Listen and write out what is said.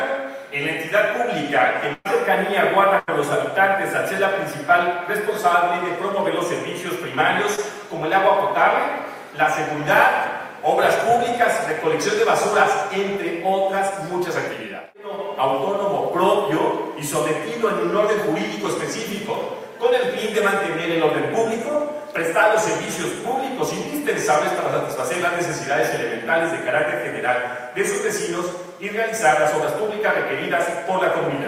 en la entidad pública que más cercanía guarda con los habitantes al ser la principal responsable de promover los servicios primarios como el agua potable, la seguridad, obras públicas, recolección de basuras, entre otras muchas actividades. Autónomo propio y sometido en un orden jurídico específico, con el fin de mantener el orden público, prestar los servicios indispensables para satisfacer las necesidades elementales de carácter general de sus vecinos y realizar las obras públicas requeridas por la comunidad.